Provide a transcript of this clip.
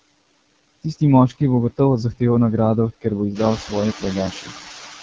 Tisti moški bo gotovo zahteval nagrado, ker bo izdal svoje pajdaše.